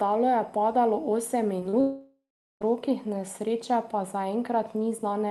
Letalo je padalo osem minut, vzrokih nesreče pa zaenkrat ni znanega